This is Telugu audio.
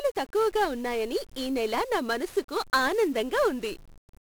తక్కువగా ఉన్నాయని ఈ నెల నా మనసుకు ఆనందంగా ఉంది.